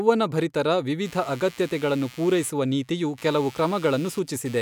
ಯೌವ್ವನಭರಿತರ ವಿವಿಧ ಅಗತ್ಯತೆಗಳನ್ನು ಪೂರೈಸುವ ನೀತಿಯು ಕೆಲವು ಕ್ರಮಗಳನ್ನು ಸೂಚಿಸಿದೆ.